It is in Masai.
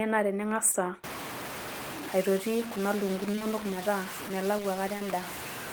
naa tening'aas aitoti kuna lukunkuni, inonok metaa melau aikata edaa.